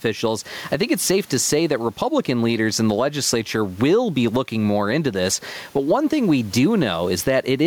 officials, I think it's safe to say that Republican leaders in the legislature will be looking more into this. But one thing we do know is that it